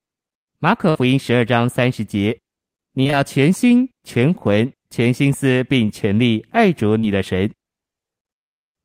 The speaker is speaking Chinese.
马可福音》十二章三十节，你要全心、全魂、全心思，并全力爱主你的神。